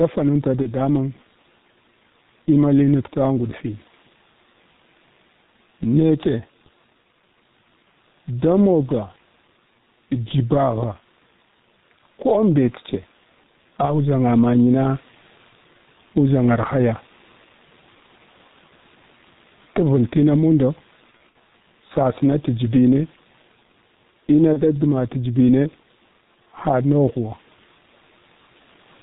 dadanata dadamung imadimik tra gudfe neche damoga jibagha ko ambet ah uʒanya mangne uʒangarhay tan el tina munada sasna t jibine ine da gmat jibine hanoghuwa